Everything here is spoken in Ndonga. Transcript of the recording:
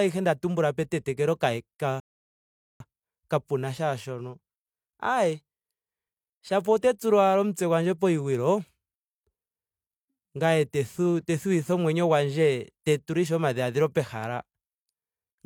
ayihe nda tumbula petetekelo ka- ka- ka puna sha shono. ayee shapo ote tula ashike omutse gwandje poshigwilo ngame te thu- te thuwitha omwenyo gwandje. te tula ishewe omadhiladhilo pehala.